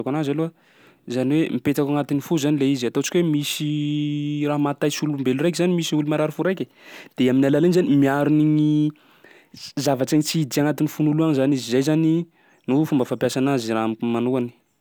anazy aloha zany hoe mipetaka ao agnatin'ny fo zany le izy ataontsika hoe misy raha mahataitsy olombelo raiky zany misy olo marary fo raiky de amin'ny alalan'iny zany miaro n'igny s- zavatsy igny tsy hiditsy agnatin'ny fon'olo agny zany izy. Zay zany no fomba fampiasa anazy raha amiko manokana.